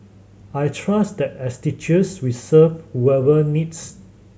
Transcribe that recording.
I trust that as teachers we serve whoever needs